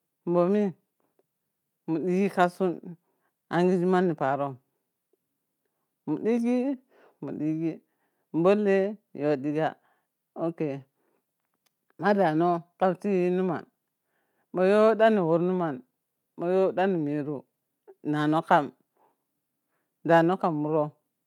Bomi mun ɗigi ka sun angige manni paron mun ɗigi, mun ɗigi bolle yo ɗiga ok, ma dano kam ti numan mayo ɗan ni woro numan mayo ɗan ni meru, nano kam dano kam murou